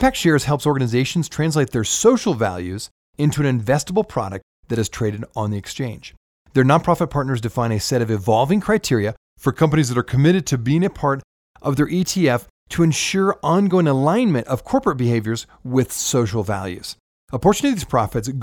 Impact Shares helps organizations translate their social values into an investable product that is traded on the exchange. Their nonprofit partners define a set of evolving criteria for companies that are committed to being a part of their ETF to ensure ongoing alignment of corporate behaviors with social values. A portion of these profits